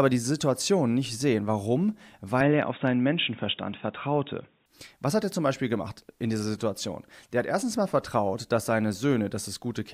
aber diese Situation nicht sehen. Warum? Weil er auf seinen Menschenverstand vertraute. Was hat er zum Beispiel gemacht in dieser Situation? Der hat erstens mal vertraut, dass seine Söhne, dass es gute